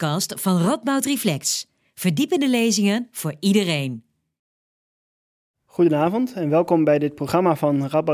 podcast van Radboud Reflex. Verdiepende lezingen voor iedereen. Goedenavond en welkom bij dit programma van Radboud